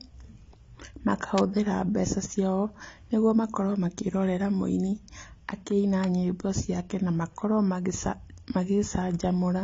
makahũthĩra mbeca ciao, nĩguo makorwo makĩrorera mũinĩ, akĩina nyĩmbo ciake, namakorwo magĩca magĩcanjamũra,